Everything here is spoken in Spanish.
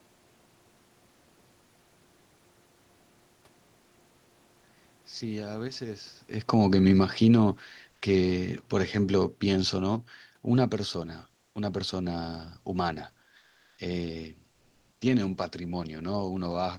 Sí, a veces es como que me imagino que, por ejemplo, pienso, ¿no? Una persona, una persona humana. eh, tiene un patrimonio, ¿no? Uno va,